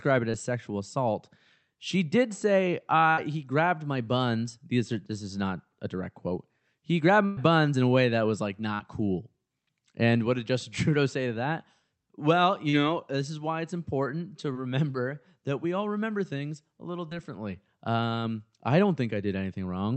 describe it as sexual assault, she did say, uh, he grabbed my buns. These are, this is not a direct quote. He grabbed my buns in a way that was like not cool. And what did Justin Trudeau say to that? Well, you know, this is why it's important to remember that we all remember things a little differently. Um, I don't think I did anything wrong,